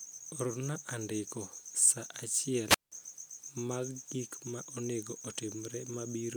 Orna andiko saa achiel mag gik ma onego otimre mabiro